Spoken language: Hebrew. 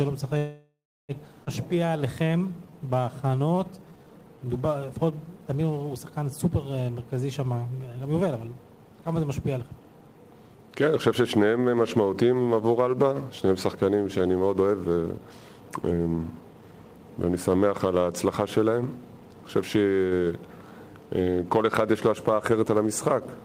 שלא משחק. משפיע עליכם בהכנות? מדובר, לפחות תמיר הוא שחקן סופר מרכזי שם, גם יובל, אבל כמה זה משפיע עליכם? כן, אני חושב ששניהם משמעותיים עבור אלבה, שניהם שחקנים שאני מאוד אוהב אמ, ואני שמח על ההצלחה שלהם. אני חושב שכל אה, אחד יש לו השפעה אחרת על המשחק,